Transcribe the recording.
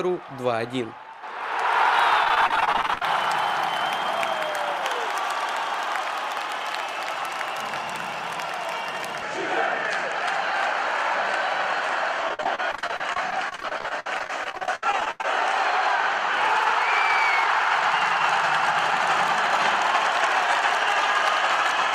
2-1.